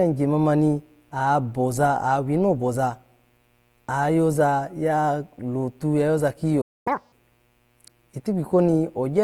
yagye mamani aboza awino boza, ayoza ya lotu kiyula. Itikpi komi ogya